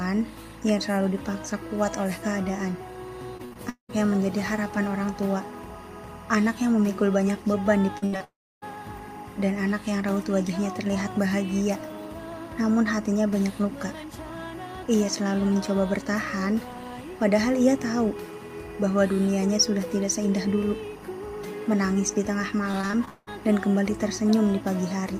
yang selalu dipaksa kuat oleh keadaan. Anak yang menjadi harapan orang tua. Anak yang memikul banyak beban di pundaknya. Dan anak yang raut wajahnya terlihat bahagia, namun hatinya banyak luka. Ia selalu mencoba bertahan, padahal ia tahu bahwa dunianya sudah tidak seindah dulu. Menangis di tengah malam dan kembali tersenyum di pagi hari.